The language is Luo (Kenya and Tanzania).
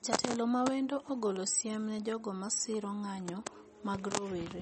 Jatelo ma wendo ogolo siem ne jogo masiro ng`nyo mag rowere